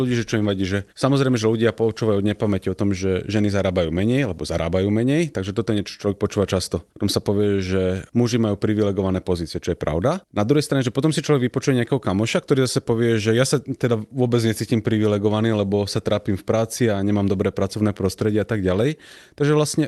ľudí, že čo im vadí. Že, samozrejme, že ľudia počúvajú od nepamäti o tom, že ženy zarábajú menej, alebo zarábajú menej, takže toto je niečo, čo človek počúva často. Potom sa povie, že muži majú privilegované pozície, čo je pravda. Na druhej strane, že potom si človek vypočuje nejakého kamoša, ktorý zase povie, že ja sa teda vôbec necítim privilegovaný, lebo sa trápim v práci a nemám dobré pracovné prostredie a tak ďalej. Takže vlastne